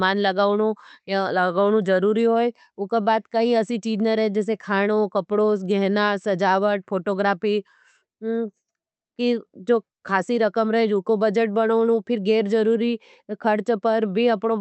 लगाओनो लगाओनो जरूरी होई। उका बात कही असी चीज़ नहीं रहें। जैसे खानों, कपडों, गेहना, सजावट, फोटोग्राफी। जो खासी रखम रहें, उको बज़ेट बनोनो। फिर गेर जरूरी खर्च पर भी अपनों